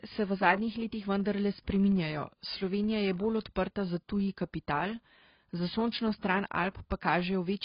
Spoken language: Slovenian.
se v zadnjih letih vendarle spreminjajo, Slovenija je bolj odprta za tuji kapital, za sončno stran Alp pa kažejo večje